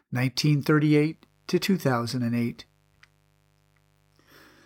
1938 to 2008.